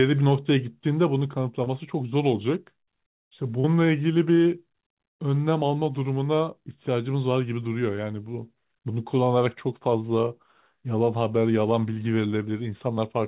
ileri bir noktaya gittiğinde bunu kanıtlaması çok zor olacak. İşte bununla ilgili bir önlem alma durumuna ihtiyacımız var gibi duruyor. Yani bu bunu kullanarak çok fazla yalan haber, yalan bilgi verilebilir. İnsanlar farklı